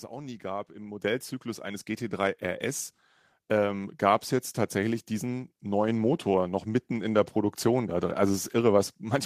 auch nie gab, im Modellzyklus eines GT3 RS ähm, gab es jetzt tatsächlich diesen neuen Motor noch mitten in der Produktion. Da drin. Also es ist irre, was manchmal